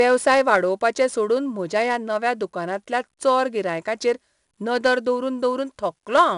वेवसाय वाडोवपाचें सोडून म्हज्या ह्या नव्या दुकानांतल्या चोर गिरायकांचेर नदर दवरून दवरून थकलों हांव.